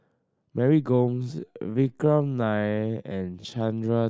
Mary Gomes Vikram Nair and Chandra